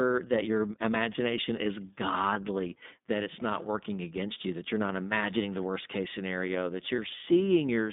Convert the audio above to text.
that your imagination is godly, that it's not working against you, that you're not imagining the worst case scenario, that you're seeing